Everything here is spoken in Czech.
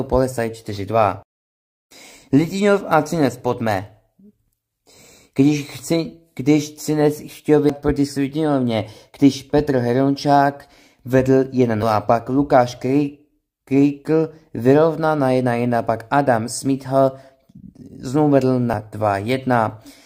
Polesaj 4-2. Litinov a Třinec podme. Když, chci, když Třinec chtěl vyhrát proti Svitinovně, když Petr Herončák vedl 1-0, a pak Lukáš Krikl vyrovnal na 1-1, a pak Adam Smithal znovu vedl na 2-1,